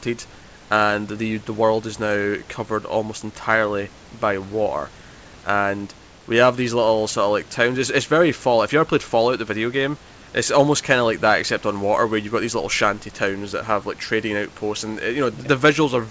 melted and the the world is now covered almost entirely by water. And we have these little sort of like towns. It's, it's very Fallout. If you ever played Fallout, the video game, it's almost kind of like that, except on water, where you've got these little shanty towns that have like trading outposts, and you know the visuals are